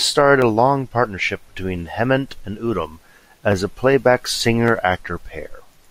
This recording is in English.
started a long partnership between Hemant and Uttam as a playback singer-actor pair.